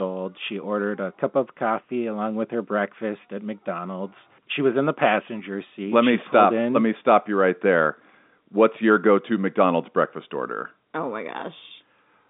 old. She ordered a cup of coffee along with her breakfast at McDonald's. She was in the passenger seat. Let me she stop. Let me stop you right there. What's your go-to McDonald's breakfast order? Oh my gosh.